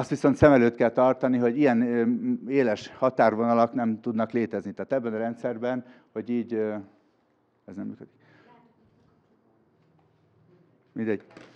viszont szem előtt kell tartani, hogy ilyen éles határvonalak nem tudnak létezni. Tehát ebben a rendszerben, hogy így... Ez nem működik. Mindegy.